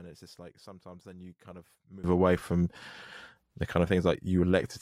And it's just like sometimes then you kind of move away from the kind of things like you elected